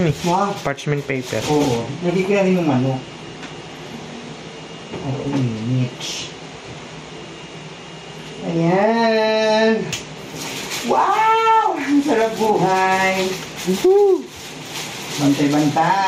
yun eh. Ha? Parchment paper. Oo. Nagkikirahin yung manok. Oo, mix. Ayan. Wow! Ang sarap buhay. Woo! Bantay-bantay.